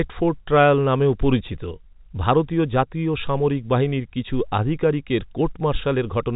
red Fort trial নামেও পরিচিত, ভারতীয় জাতীয় সামরিক বাহিনীর কিছু আধিকারিকের কোর্ট মার্শালের ঘটনা